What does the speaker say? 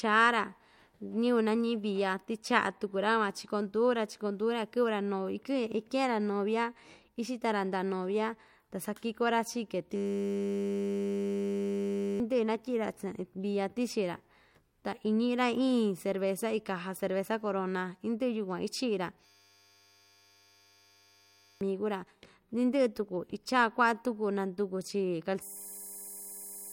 chaa‑ra ñiyɨvɨ nañiꞌin via tichaꞌa tuku ra‑van chikonduu‑ra chikonduu‑ra kɨꞌvɨ‑ra nooi ikiꞌin iken‑ra novia ixitara ndaꞌa novia ta isakiko‑ra chii‑ke indɨꞌɨ inatyiꞌi‑ra via tichi‑ra ta iniꞌi‑ra iin cerveza iin caja cerveza corona indɨꞌɨ yukuan ichiꞌi‑ra amigura indɨꞌɨ tuku ichaa kuaꞌa tuku nanduku‑chi